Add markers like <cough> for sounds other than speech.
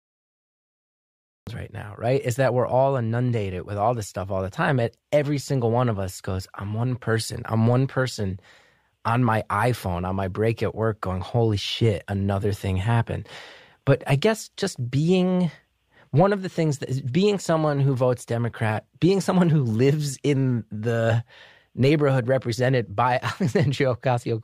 and right now right is that we're all inundated with all this stuff all the time and every single one of us goes i'm one person i'm one person on my iphone on my break at work going holy shit another thing happened but i guess just being one of the things that being someone who votes democrat being someone who lives in the neighborhood represented by <laughs> Alexandria Ocasio